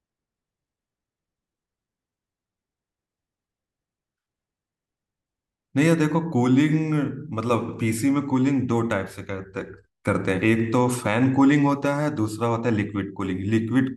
नहीं ये देखो कूलिंग मतलब पीसी में कूलिंग दो टाइप से करते करते हैं एक तो फैन कूलिंग होता है दूसरा होता है लिक्विड कूलिंग लिक्विड